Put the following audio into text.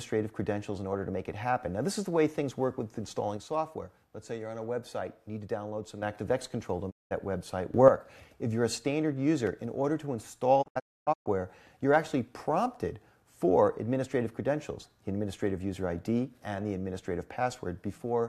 administrative credentials in order to make it happen. Now, this is the way things work with installing software. Let's say you're on a website, you need to download some ActiveX control to that website work. If you're a standard user, in order to install that software, you're actually prompted for administrative credentials, the administrative user ID and the administrative password before